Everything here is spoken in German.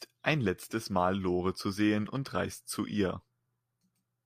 ein letztes Mal Lore zu sehen und reist zu ihr.